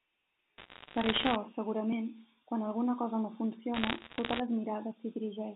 Per això, segurament, quan alguna cosa no funciona, totes les mirades s'hi dirigeixen.